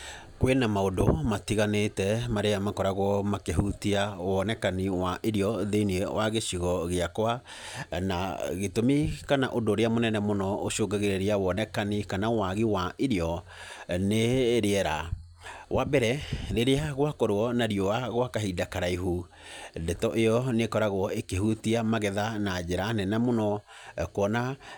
Kwĩna maũndũ matiganĩte marĩa makoragwa makĩhutia wonekani wa irio thĩinĩ wa gĩcigo gĩakwa, na gĩtũmi kana ũndũ ũrĩa mũnene mũno ũcungagĩrĩria wonekani kana waagi wa irio nĩ rĩera, wambere rĩrĩa gwakorwo na riũa gwa kahinda karaihu ndeto ĩyo nĩkoragwo ĩkĩhutia magetha na njĩra nene mũno kũona